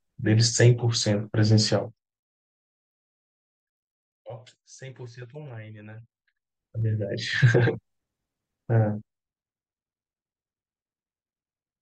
Deles 100% presencial. Ó, 100% online, né? Na verdade. Ah,